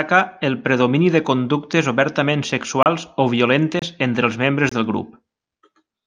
el predomini de conductes obertament sexuals o violentes entre els membres del grup.